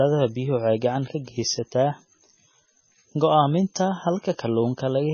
xaaladaha biyuhu waxay gacan ka geysataa go'aaminta halka kalluunka laga